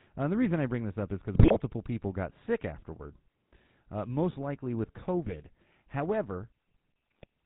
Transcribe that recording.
Uh, and the reason I bring this up is because multiple people got sick afterward, uh, most likely with COVID. However,